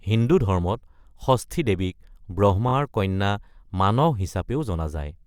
হিন্দু ধৰ্মত, ষষ্ঠী দেৱীক ব্ৰহ্মাৰ কন্যা মানস হিচাপেও জনা যায়।